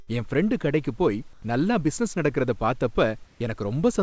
என் friend கடைக்குப் போய் நல்லா பிஸினஸ் நடக்கிறத பார்த்தப்ப எனக்கு ரொம்ப